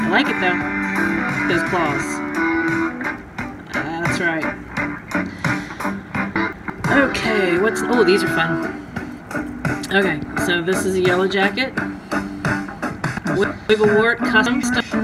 like it, though. Those claws. Uh, that's right. Okay, what's... Oh, these are fun. Okay, so this is a yellow jacket. Wiggle Wart Custom.